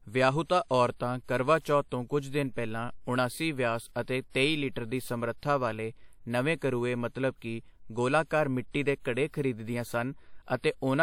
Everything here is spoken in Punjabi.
ਵਿਆਹੁਤਾ ਔਰਤਾਂ ਕਰਵਾ ਚੌਥ ਤੋਂ ਕੁਝ ਦਿਨ ਪਹਿਲਾਂ, ਉਣਾਸੀ ਵਿਆਸ ਅਤੇ ਤੇਈ ਲੀਟਰ ਦੀ ਸਮਰੱਥਾ ਵਾਲੇ ਨਵੇਂ ਕਰੂਏ ਮਤਲਬ ਕਿ ਗੋਲਾਕਾਰ ਮਿੱਟੀ ਦੇ ਘੜੇ ਖਰੀਦਦੀਆਂ ਸਨ ਅਤੇ ਉਨਾਂ